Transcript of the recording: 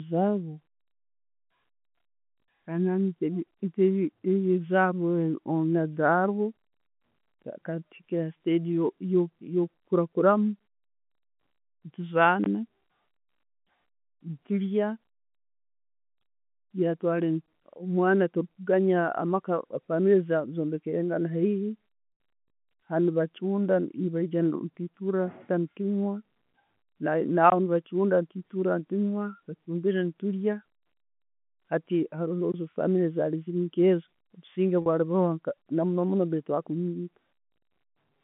endimi yoruzarwa hati twikire ha stage yo'kukukuramu, tuzaana, tulya, omwana toliganya amaka, families zombekere hai na hai, hanu ne'bachunda, neibajja nempitura otuta netunywa, nabo ne'bachunda netutura ne'tunywa, bachumbire ne'tulya hati haro nezo family zali nkenzo, obusinge.